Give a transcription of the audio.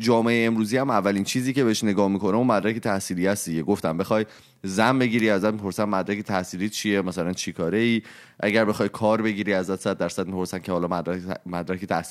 جامعه امروزی هم اولین چیزی که بهش نگاه میکنه اون مدرک تحصیلی هست دیگه گفتم بخوای زن بگیری ازت میپرسن مدرک تحصیلی چیه مثلا کاره ای اگر بخوای کار بگیری ازت صد درصد میپرسن که حالا مدرک, مدرک تحصیلی